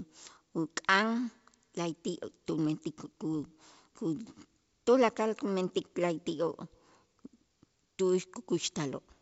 uk'aan la'ayti' tumentik ku tulakal kumentik la'ayti'oo' tu'ux kukuxtaloo'.